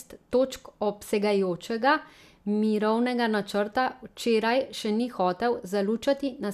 točk obsegajočega mirovnega načrta včeraj še ni hotel zalučati na